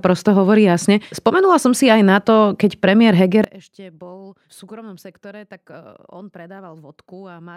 prosto hovorí jasne. Spomenula som si aj na to, keď premiér Heger ešte bol v súkromnom sektore, tak e, on predával vodku a má